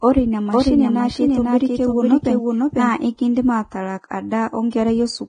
Ore ena mashini naa kitobir kewon openy naa ikindim atalak ada oo nkera esukul